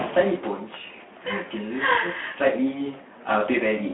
slightly punched okay slightly uh beer bellied